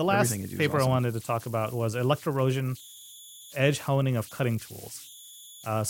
last paper awesome. I wanted to talk about was electroerosion edge honing of cutting tools. Uh,